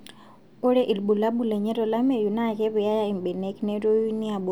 Ore irbulabul lenye tolameyu naa kepiyaya imbenek netoyu iniabori